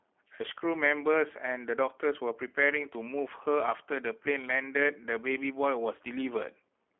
as crew members and the doctors were preparing to move her after the plane landed the baby boy was delivered